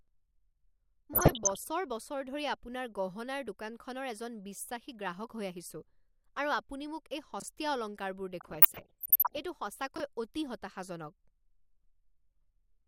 মই বছৰ বছৰ ধৰি আপোনাৰ গহনাৰ দোকানখনৰ এজন বিশ্বাসী গ্ৰাহক হৈ আহিছোঁ আৰু আপুনি মোক এই সস্তীয়া অলংকাৰবোৰ দেখুৱাইছে? এইটো সঁচাকৈ অতি হতাশাজনক।